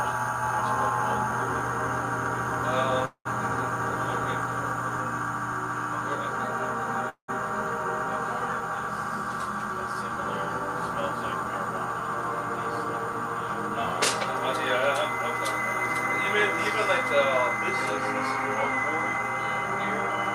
Jesus.